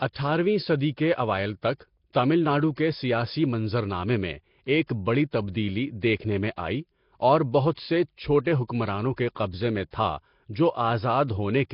اٹھارہ ویں صدی کے اوائل تک، تامل ناڈو کے سیاسی منظر نامے میں ایک بڑی تبدیلی دیکھنے میں آئی اور بہت سے چھوٹے حکمرانوں کے قبضے میں تھا جو آزاد ہونے